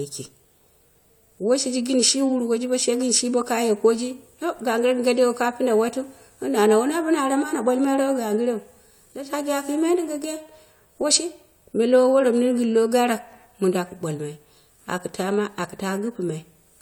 yiki, woshiji gɨn shiu, wur woji bo bɨn bo kaye koji ogagɨre mɨndai waka punda watiu? Nana wana bɨna ara mɨ ana ɓwalmai rau gangɨre u ge aku yimai ɗɨ nga ge? Woshi me lo woron nini gɨn lo garak miɗdtɨn ɓwal mai, akɨ tama akɨ ta gipɨ mai,